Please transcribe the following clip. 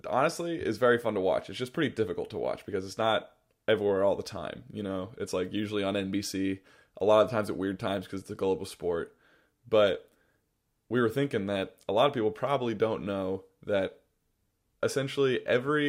honestly is very fun to watch. It's just pretty difficult to watch because it's not everywhere all the time. You know, it's like usually on NBC, a lot of times at weird times because it's a global sport. But we were thinking that a lot of people probably don't know that essentially every